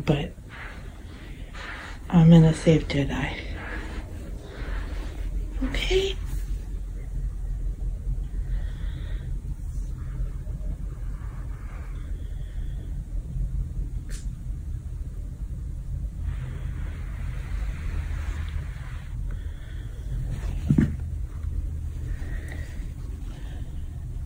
but I'm gonna save Jedi. Okay.